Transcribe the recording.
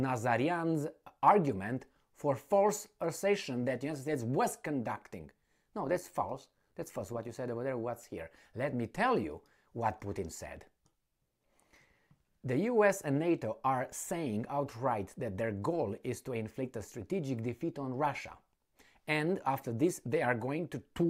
Nazaryan's argument for false assertion that the United States was conducting. No, that's false. That's false. What you said over there, what's here? Let me tell you what Putin said. The US and NATO are saying outright that their goal is to inflict a strategic defeat on Russia. And after this, they are going to